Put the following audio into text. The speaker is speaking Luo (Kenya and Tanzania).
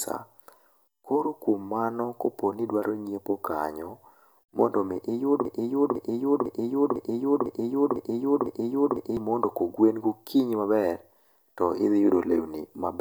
koro kuom mano koponi idwaro nyiepo kanyo mondo mi iyud kimondo kogwen gokinyi maber to idhi yudo lewni